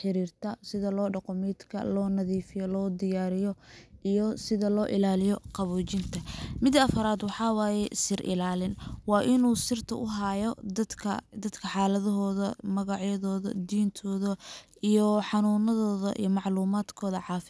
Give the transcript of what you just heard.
xiriirta sida loo dhaqo, loo nadiifiyo, loona diyaariyo maydka, iyo sida loo ilaaliyo Sir ilaalin, Waa inuu sirta u hayo xaaladda dadka dhintay, magacyadooda, iy maclumaadkoda